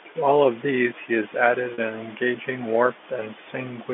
To all of these, he has added an engaging warmth and sanguinity.